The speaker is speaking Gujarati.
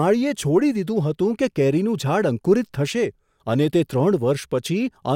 માળીએ છોડી દીધું હતું કે કેરીનું ઝાડ અંકુરિત થશે, અને તે ત્રણ વર્ષ પછી